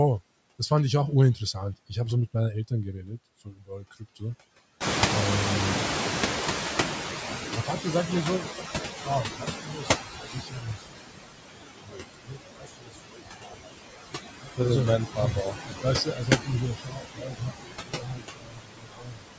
Bro, das fand ich auch uninteressant. Ich habe so mit meinen Eltern geredet, so über Krypto. Ähm, mein Vater sagt mir so, schau, weißt du, was sicher ist? Gold. Kennst, weißt du, was Gold ist? Bla bla bla. Sagt das hat so, mein Vater auch gesagt. Weißt du, er sagt mir so, schau, Gold hatte innerhalb von, keine Ahnung,